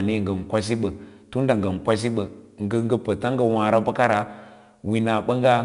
ngan kwasi bə tunda ngan kwasi ɓan ngə pets nga waara bakara winabanga